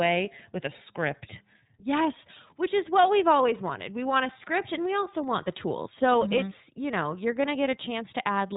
away with a script. Yes, which is what we've always wanted. We want a script and we also want the tools. So mm-hmm. it's, you know, you're going to get a chance to ad